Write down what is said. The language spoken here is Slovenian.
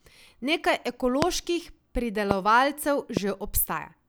Nekaj ekoloških pridelovalcev že obstaja.